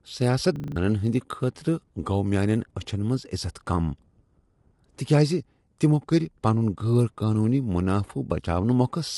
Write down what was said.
سیاست دانن ہٕند خٲطرٕ گوٚو میانین أچھن منز عزت کم تکیاز تمو کٔرۍ پنن غیر قانوٗنی منافہٕ بچاونہٕ مۄکھٕ